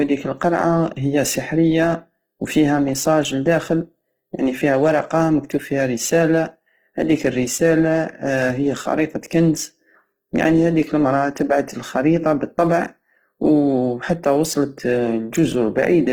وهاديك القرعةة هي سحرية وفيها ميساج لداخل يعني فيها ورقة مكتوب فيها رسالة هاديك الرسالة هي خريطة كنز يعني هاديك لمرى تبعت الخريطة بالطبع وحتى وصلت لجزر بعيدة